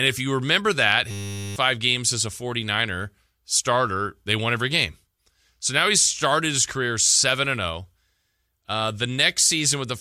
if you remember that, five games as a 49er starter, they won every game. So now he's started his career 7 and 0. Uh, the next season with the